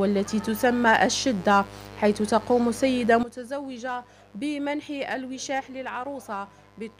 والتي تسمى الشدة حيث تقوم سيدة متزوجة بمنح الوشاح للعروسة